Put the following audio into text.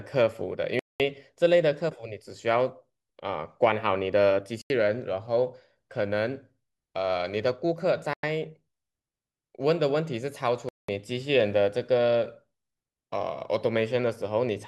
客服的，因为这类的客服你只需要啊、管好你的机器人，然后可能呃你的顾客在问的问题是超出你机器人的这个呃 automation 的时候，你